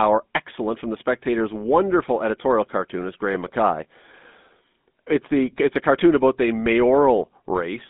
our excellent, from the Spectator's wonderful editorial cartoonist, Graeme MacKay. It's the it's a cartoon about the mayoral race,